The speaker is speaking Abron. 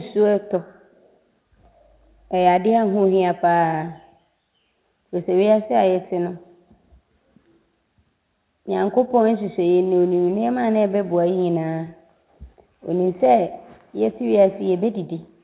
nsuo ɔretɔ yɛ adeɛ a ho hia pa ara firi sɛ wiase a yɛte no, Nyankopɔn nhyehyɛeɛ mu no, Ɔnim nnoɔma a ɔbɛboa yɛ nyinaa. Ɔnim sɛ, yɛte wiase yi, yɛbɛdidi